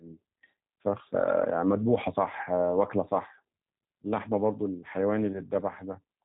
يعني فراخ آه، يعني مذبوحة صح آه، واكلة صح اللحمة برضو الحيوان اللي اتذبح ده